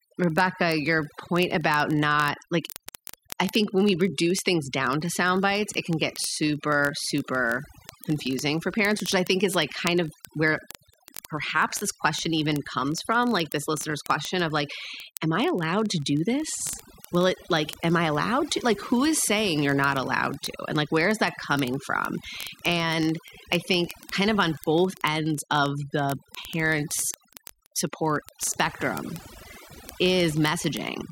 Rebecca, your point about not like I think when we reduce things down to sound bites, it can get super, super confusing for parents, which I think is like kind of where perhaps this question even comes from like this listener's question of like am i allowed to do this will it like am i allowed to like who is saying you're not allowed to and like where is that coming from and i think kind of on both ends of the parents support spectrum is messaging